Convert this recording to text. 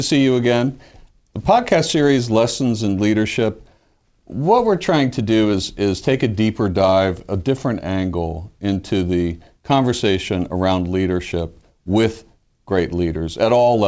see you again. The podcast series, Lessons in Leadership, what we're trying to do is, is take a deeper dive, a different angle into the – conversation around leadership with great leaders at all